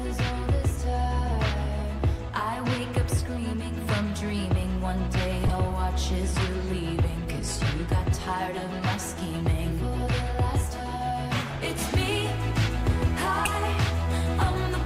I wake up screaming from dreaming. One day I'll watch as you're leaving. Cause you got tired of my scheming.